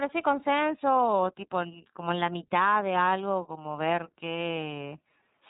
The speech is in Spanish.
sí, consenso, o tipo en- como en la mitad de algo, como ver que si